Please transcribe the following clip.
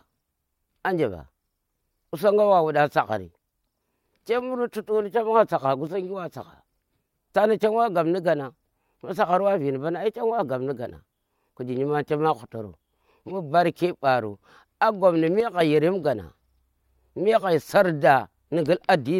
anje mba qusonga wa waɗa sagari, cem rututi cem wa saga, qusonga wa wada sogha ta na chem wa gap ni gana. to saghar wa vee ni mba tana ai chem wa gap ni gana Kuji nyimalti chema khutaro barke ɓaro a gap ni me ghai yorem, me ghoi sar da ni gul addini